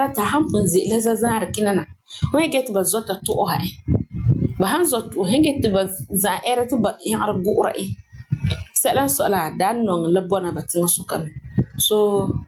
ti a ze'erɛ la zazaarɛ kina na hu wan nyɛ gee ti ba zɔta tuha e. Ba han zɔ tuhi e hu wan nyɛ ti ba za'a ɛɛra ti ba ɛgera gu'ura e sɛla n sɔi la that nɔŋera la bɔna ba tiŋasuka mɛ. So